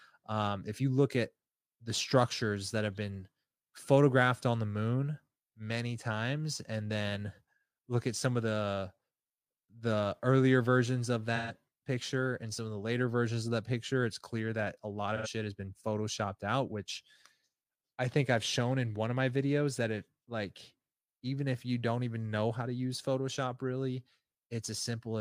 um, if you look at the structures that have been photographed on the moon many times and then look at some of the the earlier versions of that picture and some of the later versions of that picture it's clear that a lot shit has been photoshopped out which i think i've shown in one of my videos that it like even if you don't even know how to use photoshop really it's as simple